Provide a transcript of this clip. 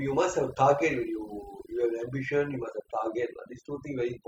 you must have a target when you you have the ambition you must have target lah these two things very